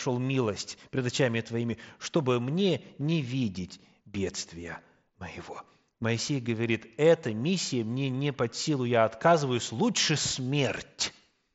нашел милость пред очами твоими, чтобы мне не видеть бедствия моего». Моисей говорит, эта миссия мне не под силу, я отказываюсь, лучше смерть,